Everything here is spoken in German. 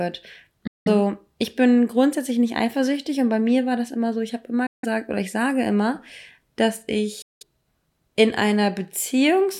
wird. Mhm. Also ich bin grundsätzlich nicht eifersüchtig und bei mir war das immer so, ich habe immer gesagt oder ich sage immer, dass ich in einer